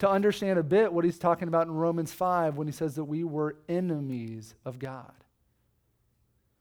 to understand a bit what he's talking about in Romans 5 when he says that we were enemies of God.